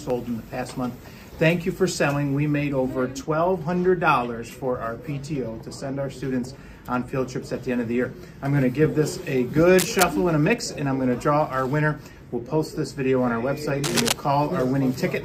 sold in the past month. Thank you for selling. We made over $1,200 for our PTO to send our students on field trips at the end of the year. I'm gonna give this a good shuffle and a mix, and I'm gonna draw our winner. We'll post this video on our website, and we'll call our winning ticket